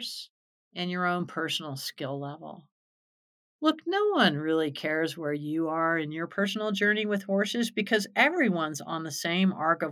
and your own personal skill level. Look, no one really cares where you are in your personal journey with horses because everyone's on the same arc of